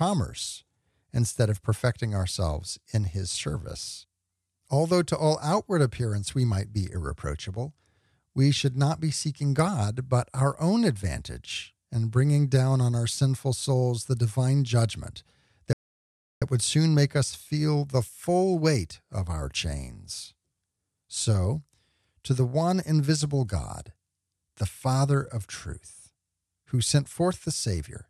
commerce, instead of perfecting ourselves in his service. Although to all outward appearance we might be irreproachable, we should not be seeking God, but our own advantage, and bringing down on our sinful souls the divine judgment that would soon make us feel the full weight of our chains. So, to the one invisible God, the Father of truth, who sent forth the Savior,